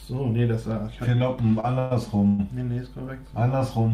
so, nee, das war. Vier hab, Noppen, andersrum. Nee, nee, ist korrekt. So. Andersrum.